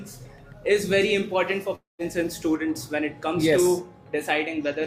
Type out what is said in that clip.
is very important for parents and students when it comes yes. to deciding whether